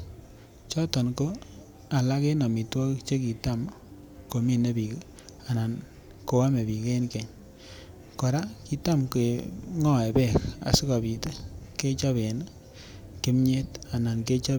choton ko alak en omitwokik che kitam komine biik anan koome biik en keny. Koraa kitam kengoe beek asikopit kechoben kimyet anan kechoben